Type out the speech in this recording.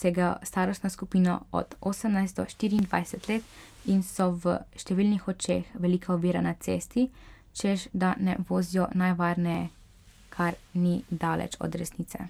obsegajo starostno skupino od osemnajst do štiriindvajset let in so v številnih očeh velika ovira na cesti, češ da ne vozijo najvarneje, kar ni daleč od resnice.